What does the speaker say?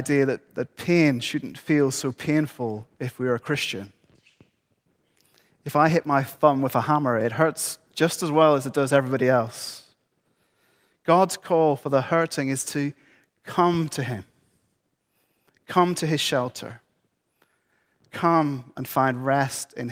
idea that, that pain shouldn't feel so painful if we are a Christian if I hit my thumb with a hammer, it hurts just as well as it does everybody else. God's call for the hurting is to come to Him, come to His shelter, come and find rest in